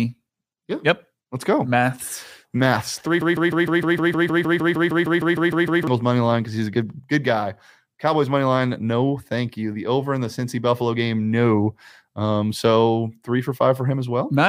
Yeah. Yep. Let's go. Maths. Maths. Three Bengals money line because he's a good good guy. Cowboys money line, no, thank you. The over in the Cincy Buffalo game, no. Um, so three for five for him as well.